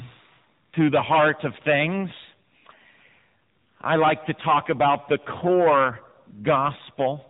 to the heart of things. I like to talk about the core gospel.